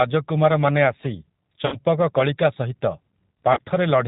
ରାଜକୁମାରମାନେ ଆସି, ଚମ୍ପକକଳିକା ସହିତ, ପାଠରେ ଲଢ଼େଇ